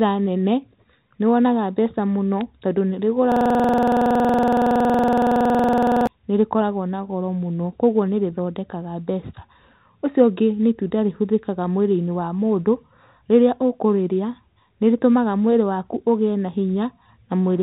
nene nĩ wonaga mbeca mũno tondu nĩrĩgũragwo nĩrĩkoragwo na goro mũno, kwogwo nĩrĩthondekaga mbeca. Ũcio ũngĩ nĩ itunda rĩhũthĩkaga mwĩrĩ-inĩ wa mũndũ, rĩrĩa ũkũrĩrĩa, nĩrĩtũmaga mwĩrĩ waku ũgĩe na hinya na mwĩrĩ